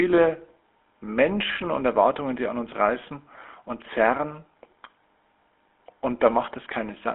viele Menschen und Erwartungen, die an uns reißen und zerren. Und da macht es keine,